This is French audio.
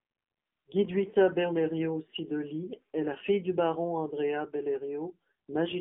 Giuditta Bellerio Sidoli est la fille du baron Andrea Bellerio, magistrat